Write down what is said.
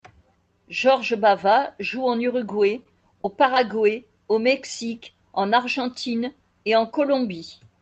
Jorge Bava joue en Uruguay, au Paraguay, au Mexique, en Argentine, et en Colombie.